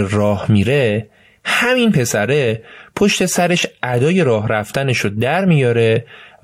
راه میره همین پسره پشت سرش ادای راه رفتنش رو در میاره